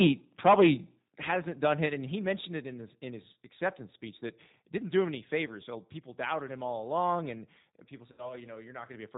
probably hasn't done it, and he mentioned it in his in his acceptance speech that it didn't do him any favors. So people doubted him all along, and people said, you know, you're not going to be a first